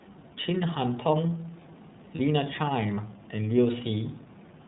Chin Harn Tong Lina Chiam and Liu Si